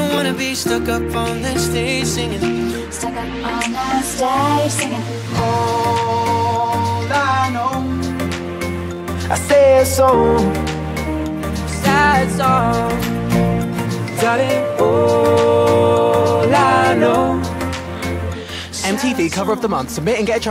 don't wanna be stuck up on that stage singing Stuck up on that stage singing All I know I say a song Sad song Darling, all I know MTV Cover of the Month. Submit and get a chance